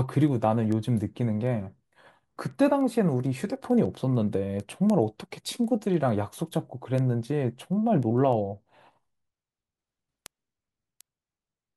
그리고 나는 요즘 느끼는 게 그때 당시엔 우리 휴대폰이 없었는데 정말 어떻게 친구들이랑 약속 잡고 그랬는지 정말 놀라워.